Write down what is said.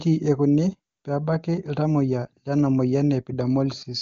ikoni pee ebaki iltamoyiak lena moyian e epidermolysis?